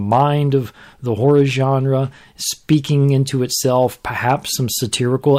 mind of the horror genre, speaking into itself, perhaps some satirical